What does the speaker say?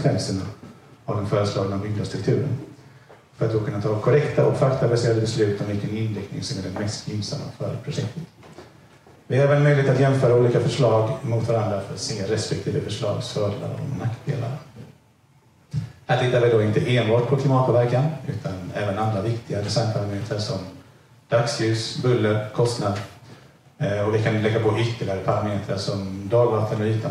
konsekvenserna av den föreslagna byggnadsstrukturen för att då kunna ta korrekta och faktabaserade beslut om vilken inriktning som är den mest gynnsamma för projektet. Vi har även möjlighet att jämföra olika förslag mot varandra för att se respektive förslags fördelar och nackdelar. Här tittar vi då inte enbart på klimatpåverkan utan även andra viktiga designparametrar som dagsljus, buller, kostnad Eh, och det kan lägga på ytterligare parametrar som dagvatten och